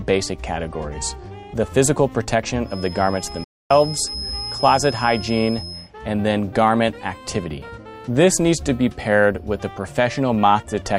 basic categories. The physical protection of the garments themselves, closet hygiene, and then garment activity. This needs to be paired with a professional moth detection